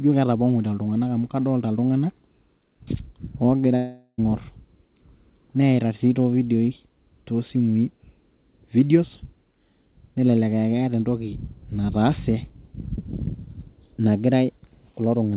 ketapong'ote iltung'anak amu kadaalta iltung'anak oogira aing'orr neyita sii too ividioii toosimui videos nelelek aa keeta entoki nataase naa kegira kulo